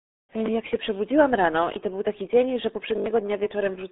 Y, jak się przebudziłam rano i to był taki dzień, że poprzedniego dnia wieczorem wrzuciłam